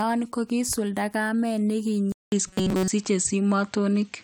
non kokisuldo kamet nekinyigis kikosiche simotonik